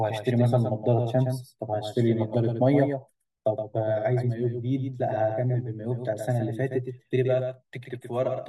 وهشتري مثلا نضاره شمس طب هشتري نضاره ميه طب آه، عايز مايو جديد لا هكمل بالمايو بتاع السنه اللي فاتت ابتدي بقى تكتب في ورقه